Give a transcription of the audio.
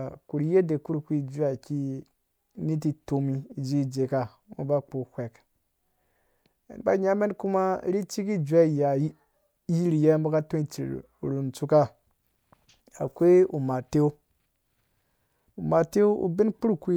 korhu yadda kurkpi ijuiki ni titomi dzidzeka ngho ba kpo wek men ba nyamen kuma ri ciki jue yirye bo ka tõi itser ru tsuuka akwai umateu umaten ubin kpurkpi